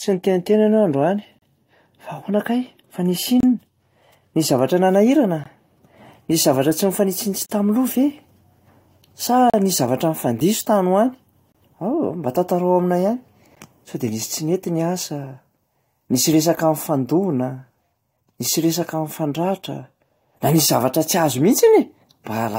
Tsy niteniteny ianao androany, fa ahoana kay? Fa nisy inona? Nisy zavatra nanahirana? Nisy zavatra tsy nifanitsinitsy tam'loha ve? Sa nisy zavatra nifandiso tany ho any? Aaa, mba tantarao aminay ihany, sao de nisy tsy nety ny asa, nisy resaka nifandona, nisy resaka nifandratra na nisy zavatra tsy azo mihitsiny e! Mba